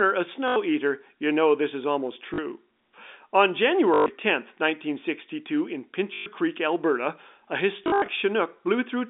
a snow eater, you know this is almost true. On January 10, 1962, in Pincher Creek, Alberta, a historic Chinook blew through